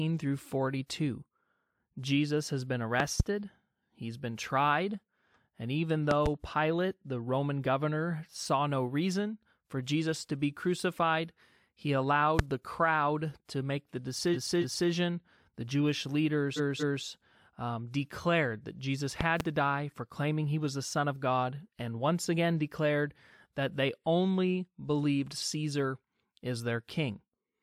through 42. Jesus has been arrested, he's been tried, and even though Pilate, the Roman governor, saw no reason for Jesus to be crucified, he allowed the crowd to make the decision, the Jewish leaders, um, declared that Jesus had to die for claiming he was the Son of God, and once again declared that they only believed Caesar is their king.